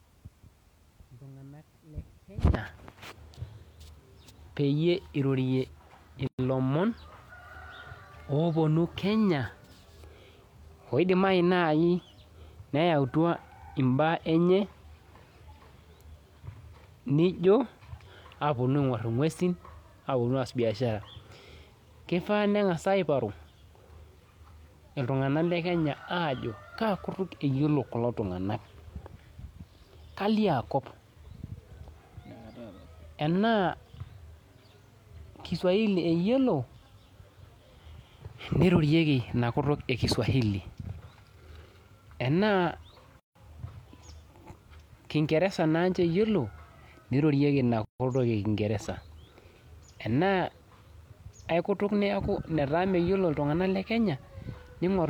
enasiai ekenya peyie irorie ilomon oponu kenya oidimayu nai neyautua imbaa enye , nijo aponu aingor ingwesin aponu aas biashara. Kifaa nengasi aiparu iltunganak lekenya aajo kaakutuk eyiolo kulo tunganak , kaliaakop , enaa kiswahili eyiolo , neirorieki inakutuk ekiswahili , enaa kingeresa naanche eyiolo , neirorieki inakutuk ekingeresa , enaa aikutuk netaa meyiolo iltunganak lekenya ningoruni